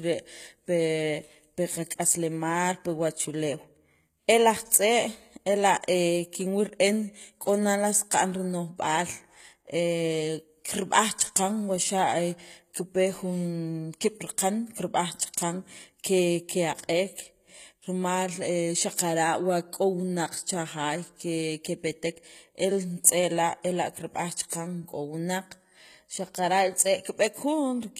chire' pe qak'aslemaal, pi wachuleew. E laj tz'e' kinwil r'en k'o nan saqa'n rino'jb'al, he kirb'aj chaqan wa xa' kipe juun kib' raqan, kirb'aj chaqan ke ke'aq'ek rimal xaqara' wa k'o wunaq cha jaay, ke kepetek, el juntz'e' la' ela' kirb'aj chaqan k'o wunaq. xaqara' li tz'e' kib'eek jun